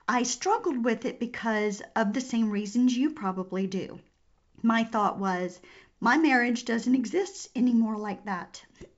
I struggled with it because of the same reasons you probably do. My thought was, my marriage doesn't exist anymore like that.